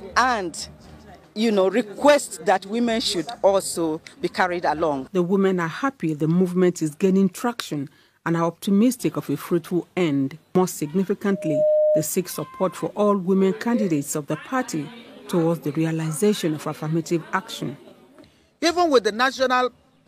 and you know, request that women should also be carried along. The women are happy the movement is gaining traction and are optimistic of a fruitful end. More significantly, they seek support for all women candidates of the party towards the realization of affirmative action. Even with the National